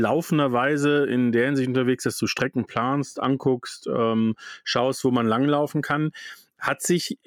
laufenderweise in der Hinsicht unterwegs, dass du Strecken planst, anguckst, ähm, schaust, wo man langlaufen kann. Hat sich